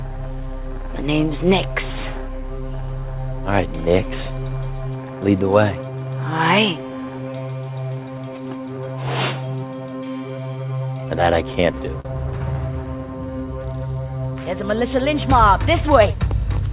My name's Nix. All right, Nix. Lead the way. All right. And that I can't do. There's a militia lynch mob this way.